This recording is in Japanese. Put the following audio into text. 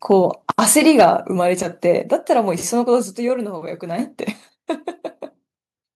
こう、焦りが生まれちゃって、だったらもういっそのことずっと夜の方が良くないって。